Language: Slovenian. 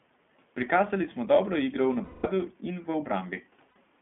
Prikazali smo dobro igro v napadu in v obrambi.